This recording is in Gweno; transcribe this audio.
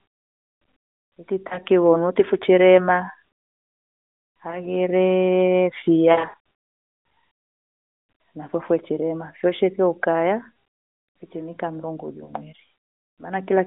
utitakivono tuficherema naghire shia na nafufuechirema, fueshifio ukaya uchinika mrunguju mwiri. Maana kila